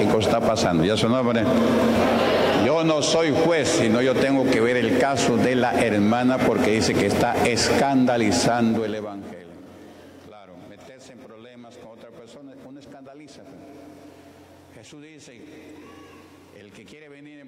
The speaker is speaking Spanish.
cosa está pasando. ¿Ya su nombre? Yo no soy juez, sino yo tengo que ver el caso de la hermana porque dice que está escandalizando el Evangelio. Claro, meterse en problemas con otra persona, uno escandaliza. Jesús dice, el que quiere venir en